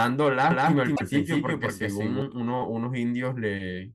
dando lástima al principio porque según uno- unos indios le,